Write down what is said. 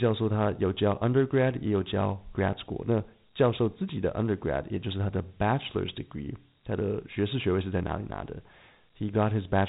教授他有教 undergrad，也有教 grad school。那教授自己的 undergrad，也就是他的 bachelor's degree，他的学士学位是在哪里拿的？He got his bachelor's